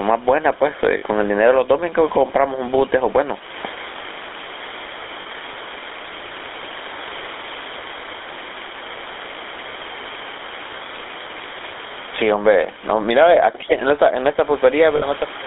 más buena, pues, eh, con el dinero de los domingos compramos un bus de esos buenos. Sí, hombre. No, mira, ve, aquí en esta, en esta pulpería, vean otra